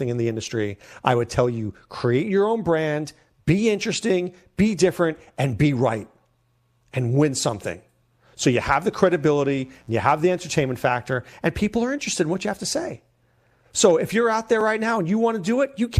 in the industry, I would tell you create your own brand, be interesting, be different, and be right and win something. So you have the credibility, you have the entertainment factor, and people are interested in what you have to say. So if you're out there right now and you want to do it, you